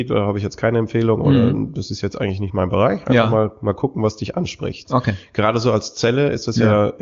da habe ich jetzt keine Empfehlung oder mhm. das ist jetzt eigentlich nicht mein Bereich. Einfach ja. mal, mal gucken, was dich anspricht. Okay. Gerade so als Zelle ist das ja, ja